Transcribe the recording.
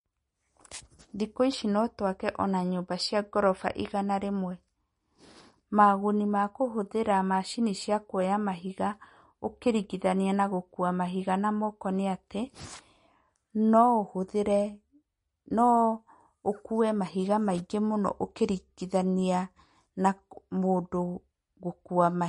Thikũ ici ona no twake nyũmba cia ngoroba igana rĩmwe. Maũguni ma kũhũthĩra macini cia kuoya mahiga ũkĩringithania na gũkua mahiga na moko nĩ atĩ , no ũhũthĩre, no ũkue mahiga maingĩ mũno ũkĩringithania na mũndũ gũkua